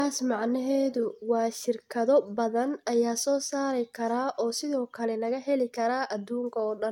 Taas macnaheedu waa shirkado badan ayaa soo saari kara oo sidoo kale laga heli karaa adduunka oo dhan.